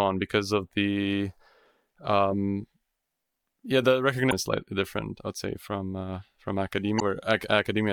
on because of the um, yeah the recognition is slightly different I'd say from uh, from academia where ac- academia